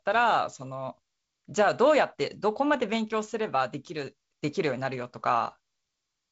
たら、その、じゃあどうやって、どこまで勉強すればできる、できるようになるよとか、